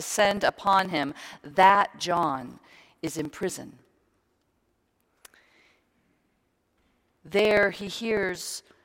descend upon him, that John is in prison. There he hears